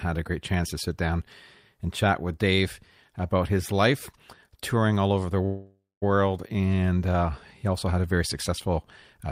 had a great chance to sit down and chat with Dave about his life touring all over the world, and uh, he also had a very successful uh,